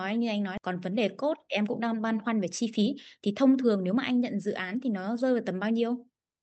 nói như anh nói Còn vấn đề code em cũng đang băn khoăn về chi phí thì thông thường nếu mà anh nhận dự án thì nó rơi vào tầm bao nhiêu?